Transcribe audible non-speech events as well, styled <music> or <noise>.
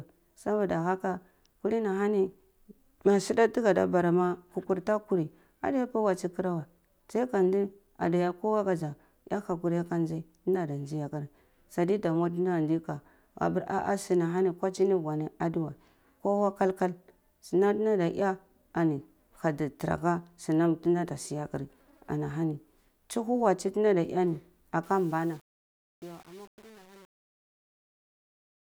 sabo haka kuli ni ahani ma suda ta ga da bare ma ko kurda kuri adeya pa watsi kara weh sai kandi ka kowa kazi eh hakuri aka nzai ta ndada zi akari su da damu ta ndada zi ka sadi damu ta nda zi ka hapar ah ah suni hani kwatehni <unintelligible> kowa kal kal sunam tunda da iya thani ka zi tura ka sunan ta nda ta siya kari ani tsuhu watsi tunda da eh ni aka mbana yhu ama kuli na hani bana